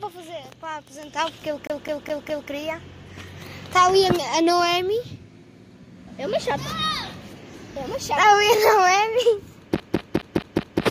para fazer, para apresentar porque ele queria. Está ali a, a Noemi. É uma chata. É uma chata. Está ali a Noemi.